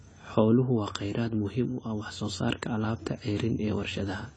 Xooluhu waa kheyraad muhiim u ah wax soo saarka alaabta ceeriin ee warshadaha.